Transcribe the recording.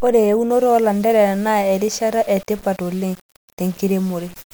Ore eunoto oolanterera naa erishata etipat oleng' tenkiremore.